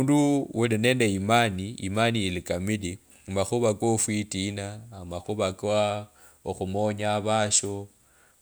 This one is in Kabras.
omundu ulinende imani, imani ili kamalo mumakhuva ko fwitina makhuva kaa okhumonya avasho